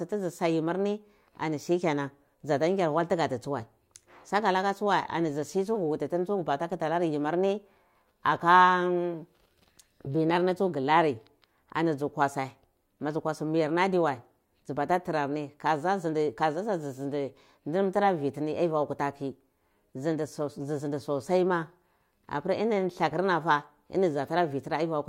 vialari tiga sakalwa tsuwai ani dzu si tiga wuti tini tiga bata kitanar yimmirni aka brarnar tiga lati ani dzu kwasai madzu kwasai ani mir nar adi wai dza bata tarar ni kaza nda ndi tara vitini aivi aka tkuta kyi dzii zindi sa so sai ma apir ini lakirnafa ini dzi dzatara vitira aivi akwa